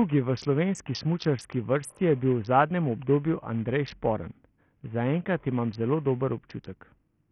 v slovenski smučarski vrsti je bil v zadnjem obdobju Andrej Šporn: 'Zaenkrat imam zelo dober občutek.